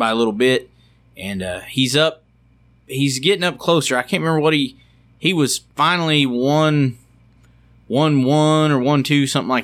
by a little bit. And uh, he's up, he's getting up closer. I can't remember what he, he was finally one, one, one or one, two, something like